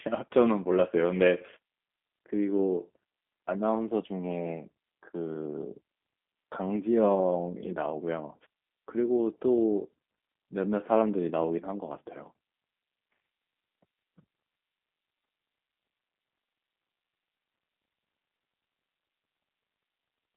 저는 몰랐어요. 근데 그리고 아나운서 중에 그 강지영이 나오고요. 그리고 또 몇몇 사람들이 나오긴 한 것 같아요.